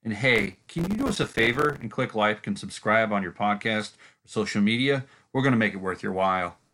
And hey, can you do us a favor and click like and subscribe on your podcast or social media? We're going to make it worth your while.